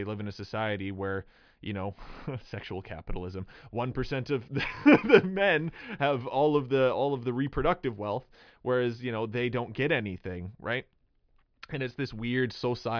live in a society where you know, sexual capitalism. One percent of the, the, men have all of the all of the reproductive wealth, whereas you know they don't get anything, right? And it's this weird societal